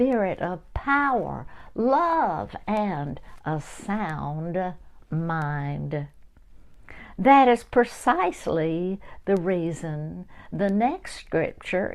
spirit of power, love, and a sound mind. That is precisely the reason the next scripture